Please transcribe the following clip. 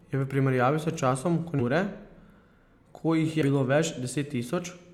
je v primerjavi s časom konjunkture, ko jih bilo več deset tisoč,